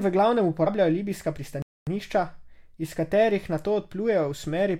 v glavnem uporabljajo libijska pristanišča, iz katerih nato odplujejo v smeri